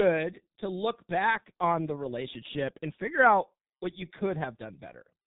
good to look back on the relationship and figure out what you could have done better.